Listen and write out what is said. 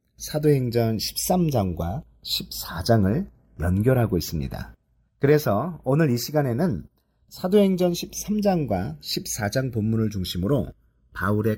사도행전 13장과 14장을 연결하고 있습니다. 그래서 오늘 이 시간에는 사도행전 13장과 14장 본문을 중심으로 바울의